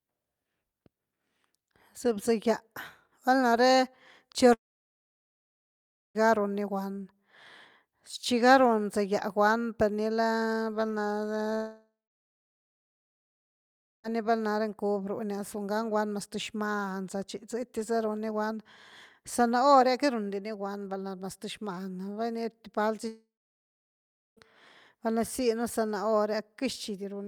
Sa bza gya valnare tchi ga run ni guan xchi ga run bza gya guand per nicla val’na nani val nani cuby brúni ah sun ga ni guand pas th xman za chi, zety za run ni guand, zanahori’a queity run di ni guand mas th xman vai ni val zy val’na gizy ú zanahori, queity xi di run